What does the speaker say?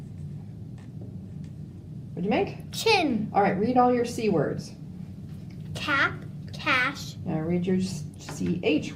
What'd you make? Chin. All right, read all your C words. Cap, cash. Now read your CH